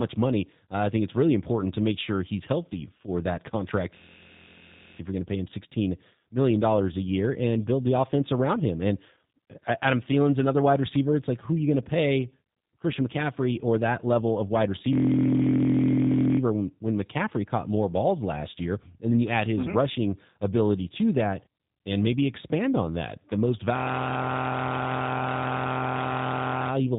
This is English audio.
much money, uh, I think it's really important to make sure he's healthy for that contract if you're going to pay him $16 million a year and build the offense around him. And uh, Adam Thielen's another wide receiver. It's like, who are you going to pay Christian McCaffrey or that level of wide receiver when, when McCaffrey caught more balls last year. And then you add his mm-hmm. rushing ability to that and maybe expand on that. The most valuable